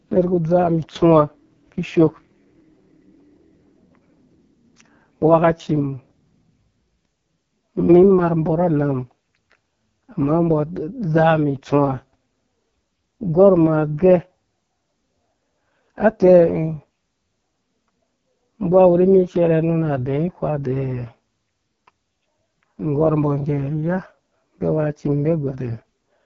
Uner ku udzaa umu itsuwa kishook awakacim umum imar umbɔ ra anam ama umbɔ adzaa umum itsuwa agor ma age a utɛ i. i uba uwurimi icɛrɛ nu na udɛɛ ihwa adɛɛ ungɔr umbɔ nggɛ ya umbi awakacim umbi agɔte